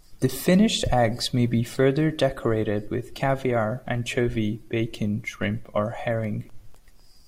The finished eggs may be further decorated with caviar, anchovy, bacon, shrimp or herring.